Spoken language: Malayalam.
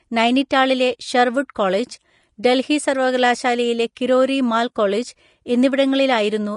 നൈനിറ്റാളിലെ ഷെർവുഡ് കോളജ്, ഡൽഹി സർവകലാശാലയിലെ കിരോരി മാൽ കോളജ് എന്നിവിടങ്ങളിലായിരുന്നു